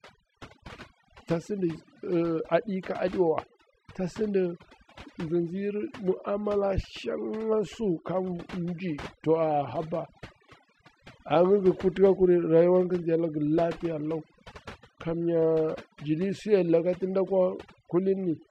tsa sidi aɗi ka adiwawa, tsa sidi nzi nzir mu'amala shanga su ka mji to a haba angi gir kurti ka kuri, rayuwang kin nzi laga lafiya lau, kamya jili suyal laka ti ɗakwa kulinni